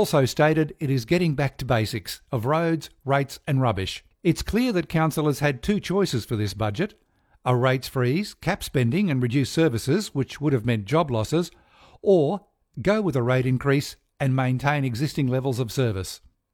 also stated it is getting back to basics of roads, rates, and rubbish. It's clear that Council has had two choices for this budget a rates freeze, cap spending, and reduced services, which would have meant job losses, or Go with a rate increase and maintain existing levels of service.